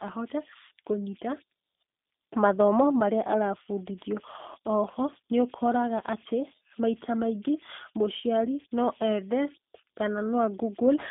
ahote kũnyita, mathamo marĩa arabundithio. Oho, nĩũkoraga atĩ. maita maingĩ, mũciari no ethe kana no a Google